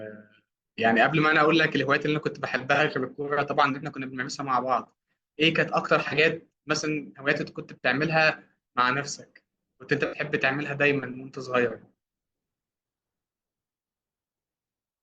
يعني قبل ما انا اقول لك الهوايات اللي انا كنت بحبها غير الكوره طبعا إن احنا كنا بنمارسها مع بعض ايه كانت اكتر حاجات مثلا هوايات انت كنت بتعملها مع نفسك كنت انت بتحب تعملها دايما وانت صغير